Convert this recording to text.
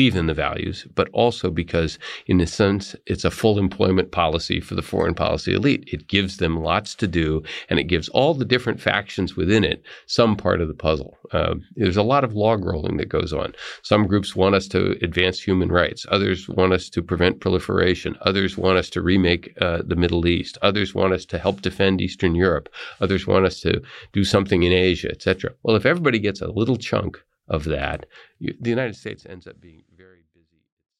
in the values, but also because, in a sense, it's a full employment policy for the foreign policy elite. It gives them lots to do, and it gives all the different factions within it some part of the puzzle. Uh, there's a lot of log rolling that goes on. Some groups want us to advance human rights, others want us to prevent proliferation, others want us to remake uh, the Middle East, others want us to help defend Eastern Europe, others want us to do something in Asia, etc. Well, if everybody gets a little chunk, of that. The United States ends up being very busy